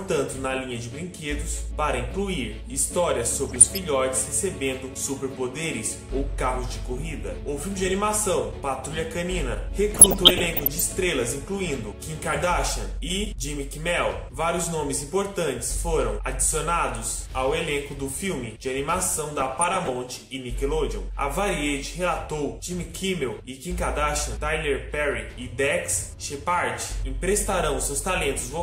portanto, na linha de brinquedos para incluir histórias sobre os filhotes recebendo superpoderes ou carros de corrida, O filme de animação Patrulha Canina, recruta um elenco de estrelas incluindo Kim Kardashian e Jimmy Kimmel. Vários nomes importantes foram adicionados ao elenco do filme de animação da Paramount e Nickelodeon. A Variety relatou Jimmy Kimmel e Kim Kardashian, Tyler Perry e Dex Shepard emprestarão seus talentos